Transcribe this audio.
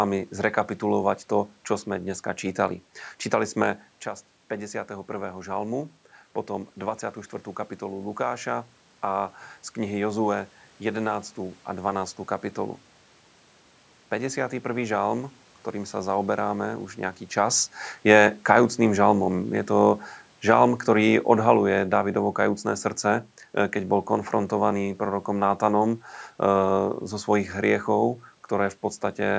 vami zrekapitulovať to, čo sme dneska čítali. Čítali sme časť 51. žalmu, potom 24. kapitolu Lukáša a z knihy Jozue 11. a 12. kapitolu. 51. žalm, ktorým sa zaoberáme už nejaký čas, je kajúcným žalmom. Je to žalm, ktorý odhaluje Dávidovo kajúcné srdce, e, keď bol konfrontovaný prorokom Nátanom e, zo svojich hriechov, ktoré v podstate